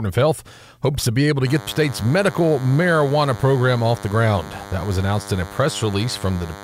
of Health hopes to be able to get the state's medical marijuana program off the ground. That was announced in a press release from the